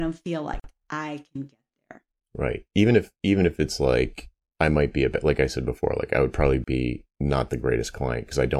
don't feel like I can get there. Right. Even if even if it's like I might be a bit like I said before, like I would probably be not the greatest client because I don't